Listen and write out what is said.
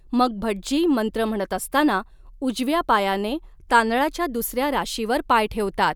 मग भटजी मंत्र म्हणत असताना उजव्या पायाने तांदळाच्या दुसऱ्या राशीवर पाय ठेवतात.